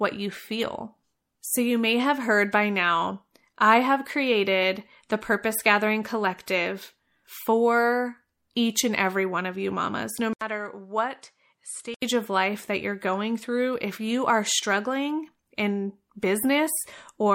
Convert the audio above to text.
what you feel. So, you may have heard by now, I have created the Purpose Gathering Collective for each and every one of you mamas, no matter what stage of life that you're going through, if you are struggling in business